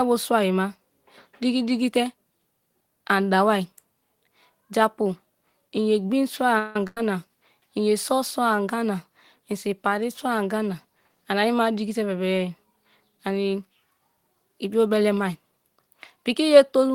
me bu sua ayi ma digi digi te ani dawai, ja pu inye gbin suai anga na in so suai anga wa in sibi pari sua anya na ana ayi ma digi te be̱be̱ ani ibiobele mai. Piki ye tolu